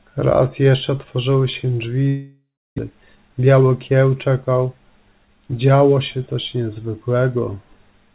Raz jeszcze otworzyły się drzwi Biały Kieł czekał. Działo się coś niezwykłego.